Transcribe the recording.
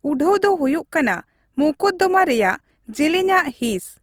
ᱩᱰᱷᱟᱹᱣ ᱫᱚ ᱦᱩᱭᱩᱜ ᱠᱟᱱᱟ ᱢᱳᱠᱫᱚᱢᱟ ᱨᱮᱭᱟᱜ ᱡᱮᱞᱮᱧᱟᱜ ᱦᱤᱸᱥ ᱾